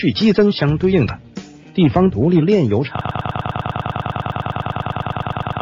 续激增，相对应的地方独立炼油厂